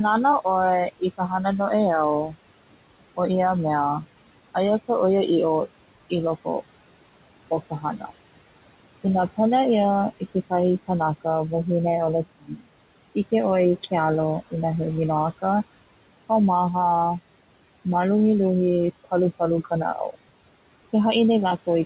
nana ʻoe i ka hana noʻeau o ia mea aia ka ʻoiaiʻo i loko o ka hana, ina pena ʻia kekahi kanaka wahine aiʻole kane ʻike ʻoe ke ʻalo he minoʻaka, kaumaha maluhiluhi, palupalu ka naʻau ke haʻi nei lakou i